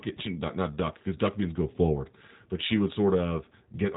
it, not duck, because duck means go forward, but she would sort of get